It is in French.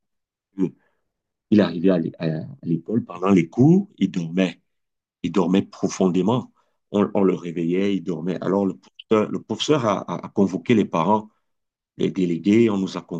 euh, Il arrivait à l'école pendant les cours, il dormait. Il dormait profondément. On, on le réveillait, il dormait. Alors, le professeur, le professeur a, a, a, convoqué les parents, les délégués, on nous a